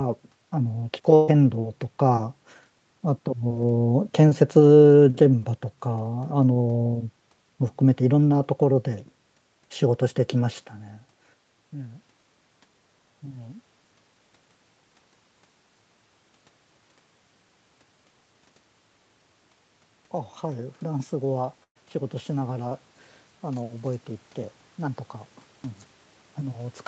か、あの、気候変動とか、あと、建設現場とか、あの、も含めていろんなところで仕事してきましたね。ええうんあ、はい。フランス語は仕事しながら、あの、覚えていって、なんとか、うん、あの、使